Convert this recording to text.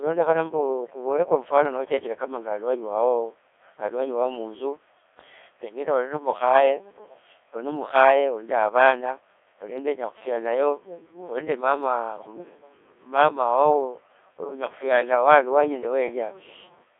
Khulondekhana mbu khuvola nochachire ngaluanyi wao, aluanyi wao munzu, pengine olinemukhaye olinemukhaye olinende avana, olinende nyakhufialayo, olinende mama mamawo nyakhufialayo aluanyi nende welia.